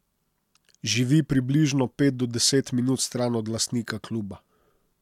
Živi približno pet do deset minut stran od lastnika kluba.